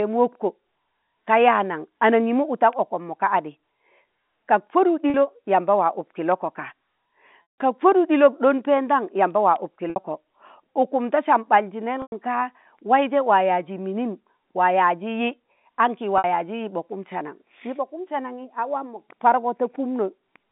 ka yaa nang, anangịmụ ụtak akom mọ ka adị kak pọdụk ɗịlọ yamba wa up kiloko kạa kak poduk ɗilo kak ɗọon pendan yamba wa up kiloko ụkụm da sam ɓalji neengon kaa waije wa yaji minim wa yaaji yị anki wa yaji yiɓokun sannang yiɓokun saananyi a wa mok pargo ta kumnọ.